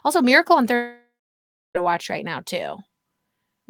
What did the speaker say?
Also, Miracle on to watch right now, too.